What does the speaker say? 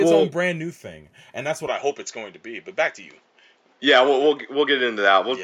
be its own brand new thing, and that's what I hope it's going to be. But back to you. Yeah, we'll we'll, we'll get into that. We'll yeah.